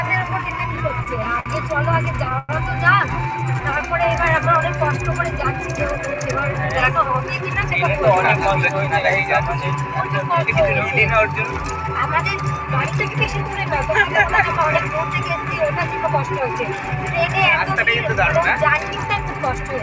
মাদের উপর ডিপেন্ড করছে আগে চলো আগে যাওয়া তো যান তারপরে এবার আমরা অনেক কষ্ট করে যাচ্ছি যেহেতু আমাদের বাড়ি থেকে বেশি দূরে না অনেক দূর কষ্ট হচ্ছে ট্রেনে খুব হ্যাঁ? কষ্ট